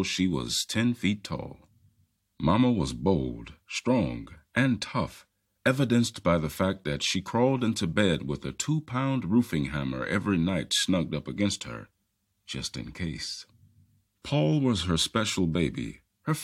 she was ten feet tall. Mama was bold, strong, and tough, evidenced by the fact that she crawled into bed with a two pound roofing hammer every night snugged up against her, just in case. Paul was her special baby, her